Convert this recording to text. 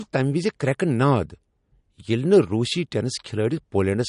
تمہِ وِزِ كریٚكہٕ ناد ییٚلہ نہٕ روسی ٹٮ۪نس كھِلٲڈِس پولینٛڈس